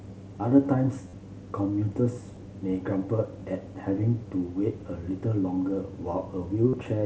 other times commuters may grumble at having to wait a little longer while a wheelchair